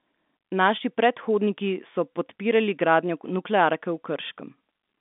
Naši predhodniki so podpirali gradnjo nuklearke v Krškem.